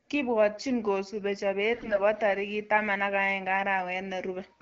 Kibwotchin kosube chobetab nebo tarik taman ak aeng arawet nerube